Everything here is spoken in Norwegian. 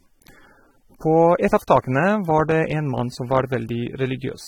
På ett av takene var det en mann som var veldig religiøs.